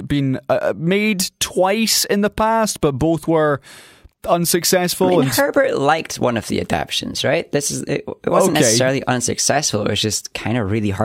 been uh, uh made twice in the past, but both were unsuccessful. I mean, and... Herbert liked one of the adaptations, right? This is it, it wasn't okay. necessarily unsuccessful. It was just kind of really hard